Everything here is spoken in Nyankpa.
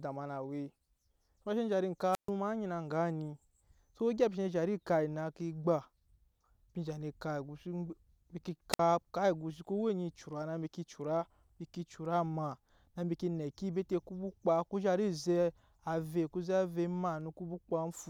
ada ma na we ema sen zhat ekap elam m nyina eŋga ni so egya mbi sene zhat ekap enai ke gba embi ke zhat ekap egusi eŋgbem embi ka kap egusi soko we onyi cura mbi ke cura mbi ke cura maa na mbi ke nɛki bete ku ba kpa ku zhat ezek ave ku zek ave maa no ku ba kpa amfuru